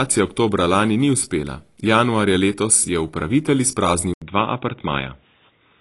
oktobra lani ni uspela, januarja letos je upravitelj izpraznil dva apartmaja.